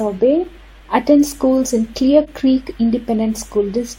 Bay attend schools in Clear Creek Independent School District.